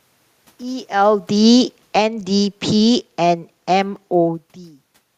E L D N D P and M O D